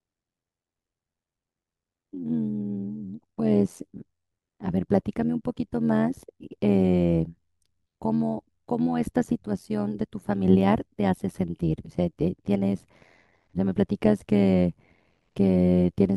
Mm, Pues A ver, platícame un poquito más eh, cómo, cómo esta situación de tu familiar te hace sentir. O sea, te- tienes, o sea, me platicas que, que tienes